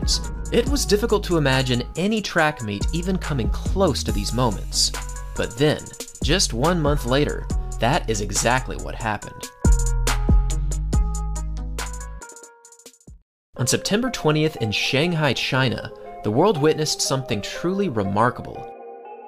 it was difficult to imagine any track meet even coming close to these moments. But then, just one month later, that is exactly what happened. On September 20th in Shanghai, China, the world witnessed something truly remarkable.